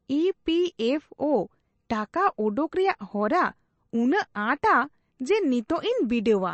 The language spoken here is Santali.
E P F O (EPFO) ᱴᱟᱠᱟ ᱚᱰᱚᱠ ᱨᱮᱭᱟᱜ ᱦᱚᱨᱟ ᱩᱱᱟᱹᱜ ᱟᱸᱴᱟ ᱡᱮ ᱱᱤᱛᱚᱜ ᱤᱧ ᱵᱤᱰᱟᱹᱣᱟ